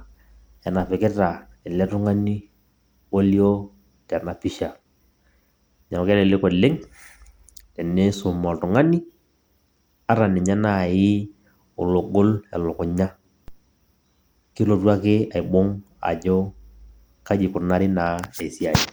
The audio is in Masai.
enapikita ele tung'ani olio tenapisha. Neeku kelelek oleng, tenisum oltung'ani, ata ninye nai ologol elukunya. Kelotu ake aibung' ajo kaji ikunari naa esiai.